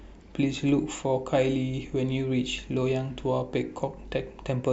Please Look For Kailey when YOU REACH Loyang Tua Pek Kong Temple